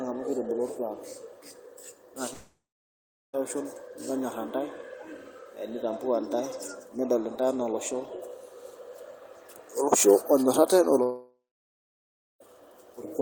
smu kitobiko orkuak na oshon mitsmbua ntae nedol ntae ana olosho onyor ate olosho orkuak